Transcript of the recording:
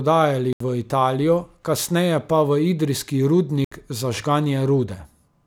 prodajali v Italijo, kasneje pa v idrijski rudnik za žganje rude.